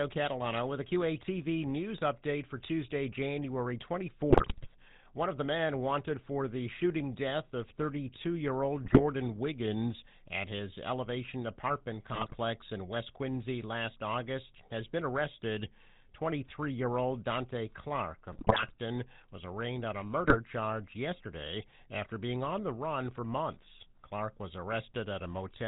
Catalano with a QATV news update for Tuesday, January 24th. One of the men wanted for the shooting death of 32 year old Jordan Wiggins at his Elevation apartment complex in West Quincy last August has been arrested. 23 year old Dante Clark of Brockton was arraigned on a murder charge yesterday after being on the run for months. Clark was arrested at a motel